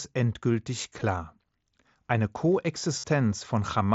endgültig klar. Eine Koexistenz von Hamas